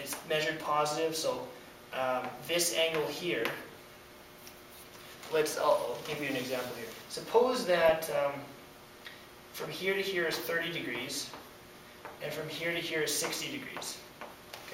it's measured positive, so um, this angle here, let's, I'll, I'll, give you an example here. Suppose that um, from here to here is 30 degrees, and from here to here is 60 degrees,